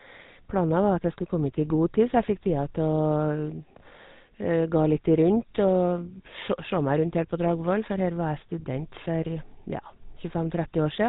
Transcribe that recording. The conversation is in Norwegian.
Planen var at jeg skulle komme hit i god tid, så jeg fikk tida til å gå litt i rundt og v sj sjå meg rundt her på Dragvoll, for her var jeg student for, ja, tjuefem tretti år sia.